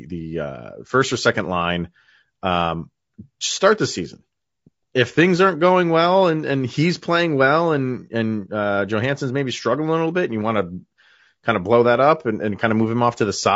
the uh, first or second line. Um, start the season. If things aren't going well and and he's playing well and and uh, Johansen's maybe struggling a little bit, and you want to kind of blow that up and, and kind of move him off to the